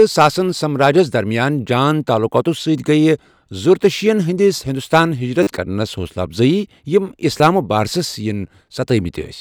ساسن سامراجس درمیان جان تعلُقاتو سۭتۍ گٔیہ زرتُشتیین ہندِس ہندوستان حجرت کرنس حوصلہٕ افضٲی، یم اِسلامِکہِ بارسس ین ستٲوِمٕتۍ ٲسۍ۔